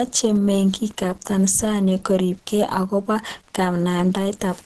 Meche mengiik ab Tansania koribkei akobo kanamdaet ab